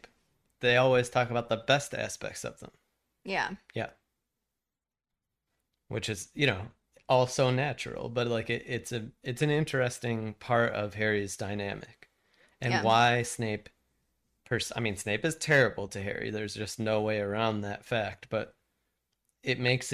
they always talk about the best aspects of them. Yeah. Yeah. Which is, you know, also natural, but like it, it's a it's an interesting part of Harry's dynamic, and yeah. why Snape. I mean, Snape is terrible to Harry. There's just no way around that fact, but it makes